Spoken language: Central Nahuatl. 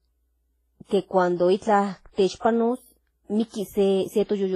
que cuando iklan techpanos miki se